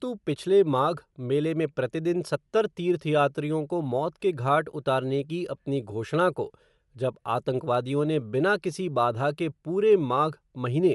पिछले माघ, मेले में प्रतिदिन, सत्तर तीर्थयात्रियों को, मौत के घाट उतारने की अपनी घोषणा को, जब आतंकवादियों ने, बिना किसी बाधा के, पूरे माघ महीने